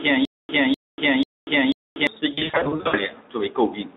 司机态度恶劣作为垢病。